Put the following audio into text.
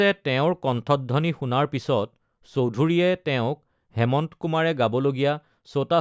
তেওঁৰ কণ্ঠধ্বনি শুনাৰ পিছত চৌধুৰীয়ে তেওঁক হেমন্ত কুমাৰে গাবলগীয়া ছোটা